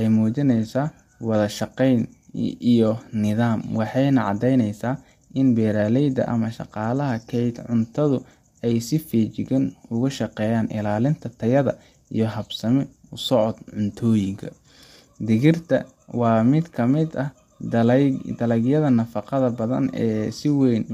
muujinaysaa wada shaqayn iyo nidaam, waxayna caddeyneysaa in beeraleyda ama shaqaalaha kaydka cuntadu ay si feejigan uga shaqeeyaan ilaalinta tayada iyo habsami u socod cuntooyinka. Digirta waa mid ka mid ah dalagyada nafaqada badan ee si weyn